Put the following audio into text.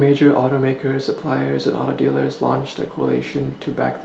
major Automakers suppliers Auto dealers launched the coalition to back the